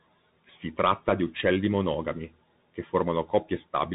Si tratta di uccelli monogami, che formano coppie stabili